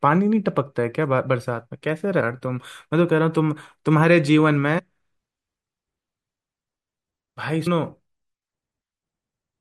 पानी नहीं टपकता है क्या बा- बरसात में कैसे रहते यार तुम मैं तो कह रहा हूँ तुम तुम्हारे जीवन में भाई सुनो